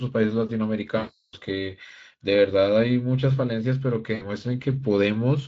países latinoamericanos que de verdad hay muchas falencias, pero que demuestren que podemos